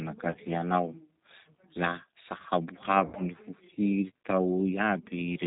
fianakavianao? La sahabohabon'ny ho firy tao eo aby ii